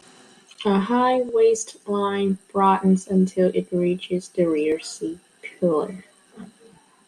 A high waistline broadens until it reaches the rear "C" pillar.